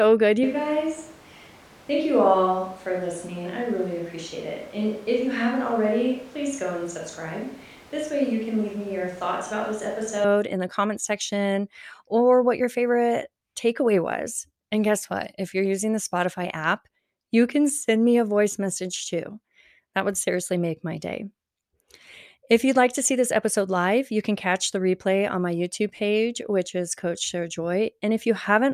so good, you guys? Thank you all for listening. I really appreciate it. And if you haven't already, please go and subscribe. This way, you can leave me your thoughts about this episode in the comment section or what your favorite takeaway was. And guess what? If you're using the Spotify app, you can send me a voice message too. That would seriously make my day. If you'd like to see this episode live, you can catch the replay on my YouTube page, which is Coach Sarah Joy. And if you haven't